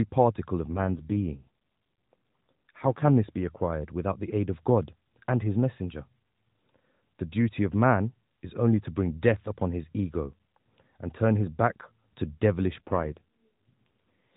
particle of man's being. How can this be acquired without the aid of God and His Messenger? The duty of man is only to bring death upon his ego and turn his back to devilish pride.